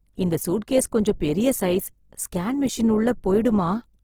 இந்த சூட்கேஸ் கொஞ்சம் பெரிய சைஸ். ஸ்கேன் மெஷின் உள்ளே போயிடுமா?